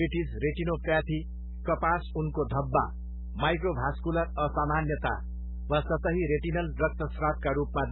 diabetes retinopathy कपास उनको धब्बा, माइक्रोभास्कुलर असामान्यता वा सतही रेटिनल रक्तस्रावका रूपमा